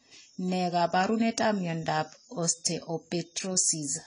Nee kaparunet ap mionda osteopetrosis